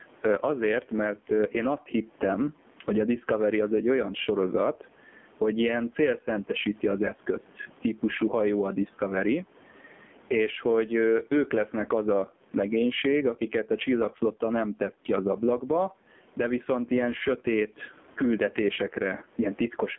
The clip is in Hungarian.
ö, azért, mert én azt hittem, hogy a Discovery az egy olyan sorozat, hogy ilyen célszentesíti az eszközt típusú hajó a Discovery, és hogy ők lesznek az a legénység, akiket a csillagflotta nem tesz ki az ablakba, de viszont ilyen sötét, küldetésekre, ilyen titkos